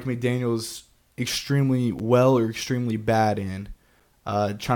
McDaniel's extremely well or extremely bad in, uh, trying